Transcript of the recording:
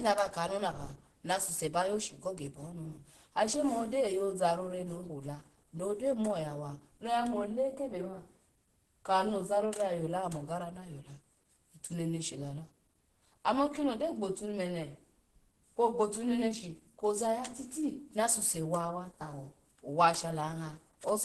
na ba kani onapa, ana suse ba yoshi ko gebeho ni oma, ashe ma gyo yozarora no hola, no gyo mo yawa na mo olekobenia, kano zarora ya yola amo garana yola, otu neneshi lalo, ama kini ogyo gbotu mene kwo gbotu neneshi kwoza ya titi na suse wa wa tawo wa shalaha, owuso,